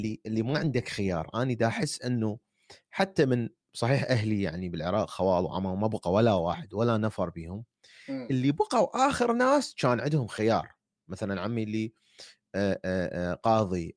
اللي ما عندك خيار انا دا احس انه حتى من صحيح اهلي يعني بالعراق خوال وعمام ما بقى ولا واحد ولا نفر بيهم اللي بقوا اخر ناس كان عندهم خيار مثلا عمي اللي قاضي